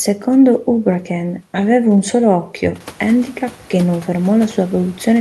Secondo Houbraken aveva un solo occhio, handicap che non fermò la sua produzione